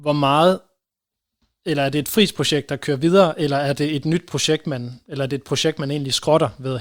Hvor meget eller er det et frisprojekt, der kører videre, eller er det et nyt projekt, man, eller er det et projekt, man egentlig skrotter ved at